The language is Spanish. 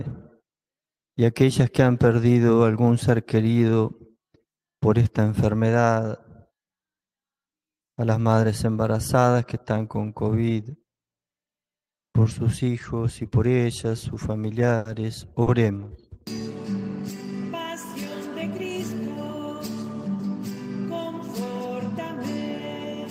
y aquellas que han perdido algún ser querido por esta enfermedad, a las madres embarazadas que están con COVID, por sus hijos y por ellas, sus familiares, oremos.